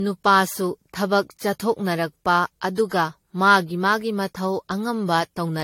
ꯅꯨꯄꯥꯁꯨ ꯊꯕꯛ ꯆꯠꯊꯣꯛꯅꯔꯛꯄ, ꯑꯗꯨꯒ ꯃꯥꯒꯤ ꯃꯥꯒꯤ ꯃꯊꯧ ꯑꯉꯝꯕ